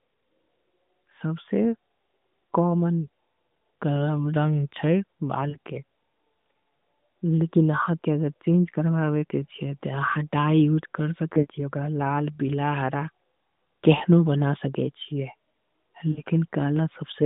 सबसे कॉमन रंग छे। लेकिन एहा के चेंज करबाबे के चाही त डाई यूज। करे के छे लेकिन काला सब से